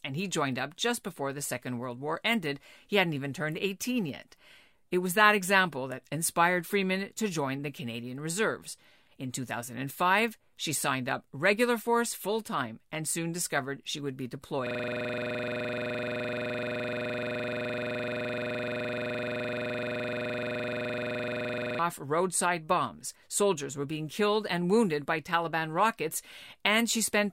and he joined up just before the Second World War ended. He hadn't even turned 18 yet. It was that example that inspired Freeman to join the Canadian Reserves. In 2005, she signed up regular force full time and soon discovered she would be deployed off roadside bombs, soldiers were being killed and wounded by Taliban rockets, and she spent